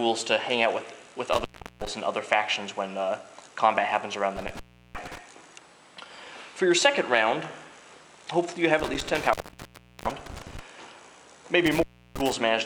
ghouls to hang out with, with and other factions when, uh, combat happens around For your second round, hopefully you have Maybe ghouls manage